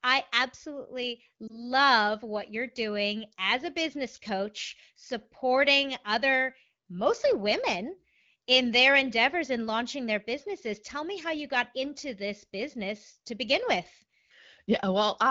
I absolutely love what you're doing as a business coach, supporting other, mostly women, in their endeavors in launching their businesses. Tell me how you got into this business to begin with. Yeah, well,